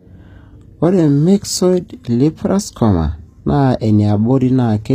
ore Myxoid liposarcoma na eniabori na